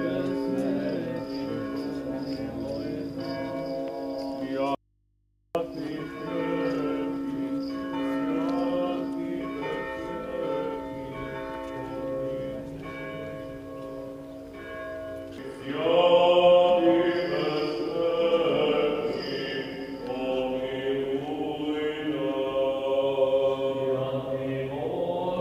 Yo.